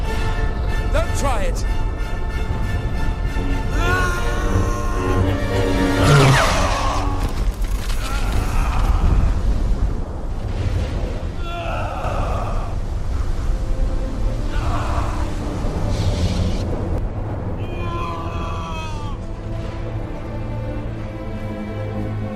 Don't try it!